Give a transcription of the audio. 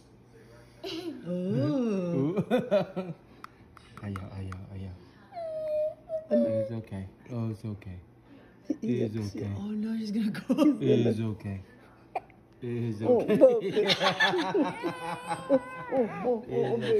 Ooh! Ooh. ayaw, ayaw. It's okay. Oh, it's okay. It is okay. Oh no, she's gonna go. It is okay. It is oh, okay. Oh, oh, oh, oh,